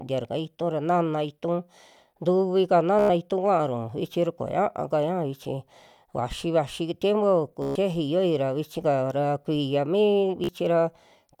xiantiraka itu ra, naana itu ntuvika naana itu kuaru vichi ra koñaa kañaja vichi vuaxi, vuaxi tiempo kuchejei yoi ra vichika ra kuiya mi vichi ra